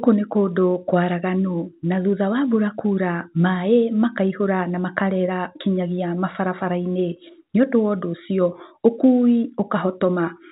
nĩ kũndũ kwaraganu na thutha wa mbura kuura maĩ makaiyũra na makarera nginyagia mabarabara-inĩ nĩ ũndũ wa ũndũ ũcio ũkui ũkahotoma,